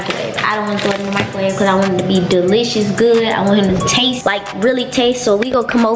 microwave. I don't want to throw it in the microwave because I want it to be delicious, good. I want it to taste, like really taste. So we gonna come over